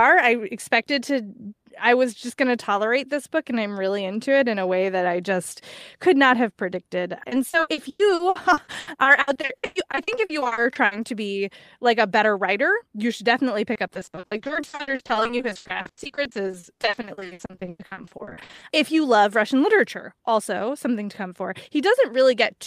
are. I expected to I was just going to tolerate this book and I'm really into it in a way that I just could not have predicted. And so if you are out there, if you I think if you are trying to be like a better writer, you should definitely pick up this book. Like George Saunders telling you his craft secrets is definitely something to come for. If you love Russian literature, also something to come for. He doesn't really get